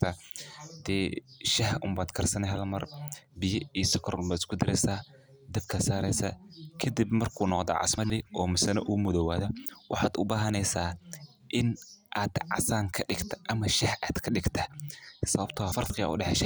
tii shah uun baad karsan haal mar biyo iyo soqor baan ku dareessa dabka sareysa. Kadib markuu noqoda casmali oo masana u muddo waada waxaad u baahanaysaa in aad casaan ka dhigta ama shax caad ka dhigtah sabtaha farqi ula heshay